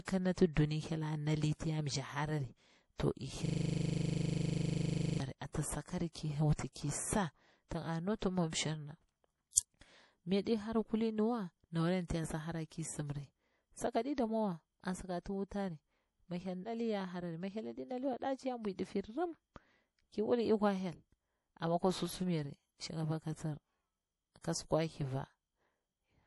kal nati duni, nati hyel a nali nati yamshi harari, to i hirɗa, namtari ata sakari ki wuti kisa tig a nuti mamshir na, mi yaɗi hara kulin wa nawari anti ya harari ki simri, sakaɗi damwo wa an saka tiwutari. mi hyel nali ya harari, mi hyel ɗi nali wa daci ya bwi diffi rim, ki wul ikor hyel, amma akwa susum yare shinkafa ka tsir, ka sukwa thliva